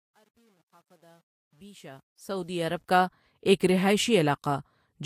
عربی محافظة بيشة سعودی عرب کا ایک رہائشی علاقہ